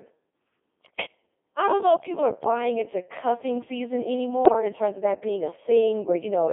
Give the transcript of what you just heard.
I don't know if people are buying into cuffing season anymore in terms of that being a thing where, you know,